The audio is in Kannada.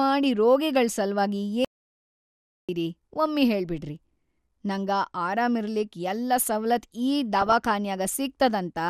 ರೋಗಿಗಳ್‌ ಸಲ್ವಾಗಿ ಮಾಡಿರಿ ವಮ್ಮಿ ಹೇಳ್ಬಿಡ್ರಿ. ನಂಗ ಆರಾಮಿರ್ಲಿಕ್‌ ಯಲ್ಲಾ ಸವಲತ್‌ ಈ ದವಾಖಾನ್ಯಾಗ ಸಿಗ್ತದಂತ